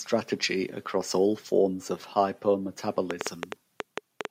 strategy across all forms of hypometabolism.